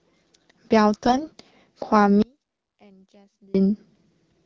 Belton Kwame Jazlene